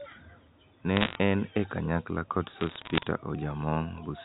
Ne en e kanyakla kod Sospeter Ojaamong